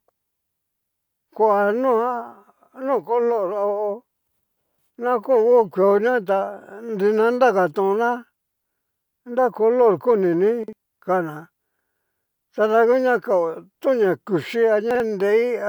koa noa no color va hó, na ko go kueoña tá, nrina nagatonna nra color konini kana tada ngu ña kao tu ña kuchi a ña nrei a